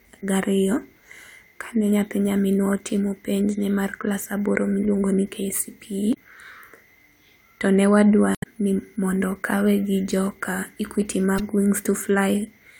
gariyo kane nyathi nyaminwa otimo penj mar KCPE, t ne wadwa ni mondo okawe gi jokaEquity mag wings to fly